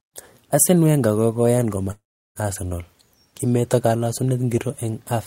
Arsene Wenger kokoyan komanda Arsenal, kimeto kalosunet ingiro eng